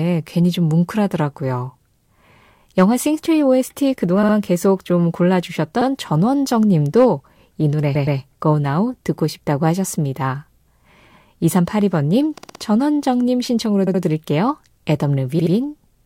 때 괜히 좀 뭉클하더라고요. 영화 싱트리 OST 그동안 계속 좀 골라주셨던 전원정 님도 이 노래 Go Now 듣고 싶다고 하셨습니다. 2382번님, 전원정님 신청으로 드릴게요. 애덤 루빈